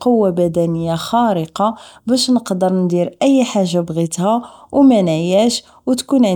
القوه بدنيه خارقه باش نقدر ندير اي حاجه. بغيتها ونعيش وتكون